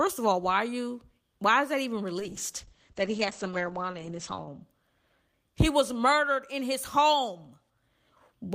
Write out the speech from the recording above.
First of all, why are you why is that even released that he has some marijuana in his home? He was murdered in his home.